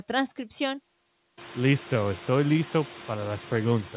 transcripción Listo, estoy listo para las preguntas.